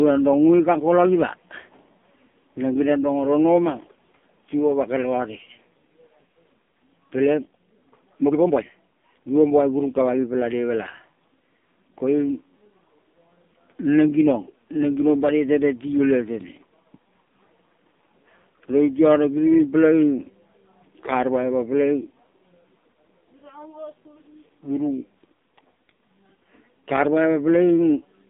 geong rong ngonge kang kolang ima, neng geniang oro nomang timobakel ngane peleng mo givong bai. Givong bai gurung kamang ipelane mela, koiung neng ginong, neng ginong banoi teneng ti olial tente. Rong ikima giriving peleing kar baima peleing gurung kai baima peleing.